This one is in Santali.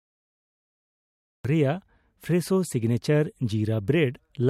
ᱨᱮᱭᱟᱜ ᱯᱷᱨᱮᱥᱳ ᱥᱤᱜᱱᱮᱪᱟᱨ ᱡᱤᱨᱟ ᱵᱨᱮᱰ